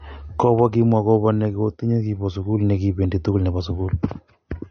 Kobo kimwa kobo ne kotinye kibo sugul ne kibendi tugul nebo sugul.